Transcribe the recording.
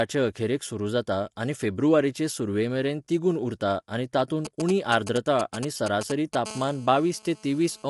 अखेरेक सुरू जाता आनी फेब्रुवारीचे सुरवेमेरेन तिगून उरता आनी तातूंत उणी आर्द्रता आनी सरासरी तापमान बावीस ते तेवीसअंश